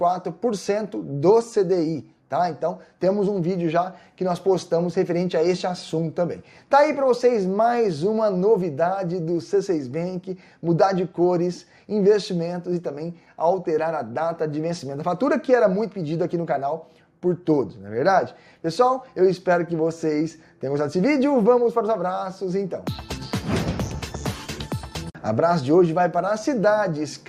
do CDI tá? Então, temos um vídeo já que nós postamos referente a este assunto também. Tá aí para vocês mais uma novidade do C6 Bank, mudar de cores, investimentos e também alterar a data de vencimento da fatura que era muito pedido aqui no canal por todos, não é verdade? Pessoal, eu espero que vocês tenham gostado desse vídeo. Vamos para os abraços, então. Abraço de hoje vai para as cidades